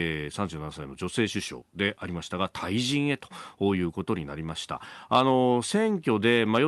えー、37歳の女性首相でありましたが退陣へということになりましたあの選挙で、まあ、与